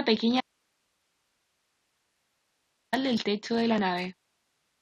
pequeña del techo de la nave.